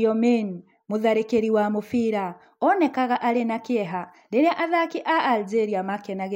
Mane, mũtharĩkĩri wa mũbira, onekaga arĩ na kĩeha. Rĩrĩa athaki a Algeria makenagira